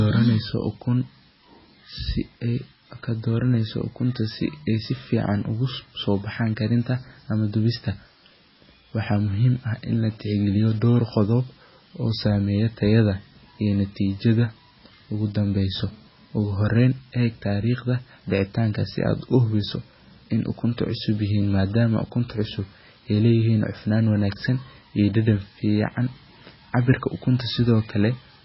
doraneyso ukunta si aay si fican oogu so baxaan dubista, oogu horeen hubi tariiqda dacitaanka, cabirka ukunta sido kale